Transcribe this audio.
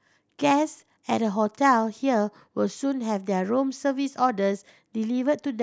guests at a hotel here will soon have their room service orders delivered to